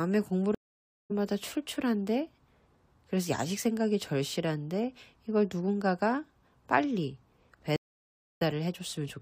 밤에 공부를 때마다 출출한데 그래서 야식 생각이 절실한데 이걸 누군가가 빨리 배달을 해줬으면